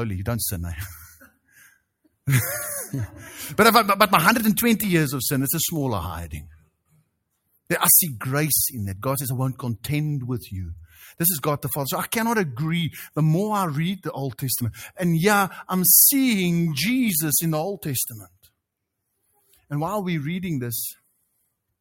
holy. You don't sin, eh? but, I, but my 120 years of sin, it's a smaller hiding. There, I see grace in that. God says, I won't contend with you. This is God the Father. So I cannot agree. The more I read the Old Testament, and yeah, I'm seeing Jesus in the Old Testament. And while we're reading this,